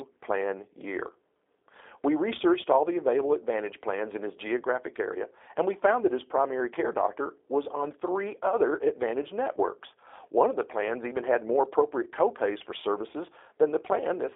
plan year. We researched all the available Advantage plans in his geographic area, and we found that his primary care doctor was on three other Advantage networks. One of the plans even had more appropriate copays for services than the plan that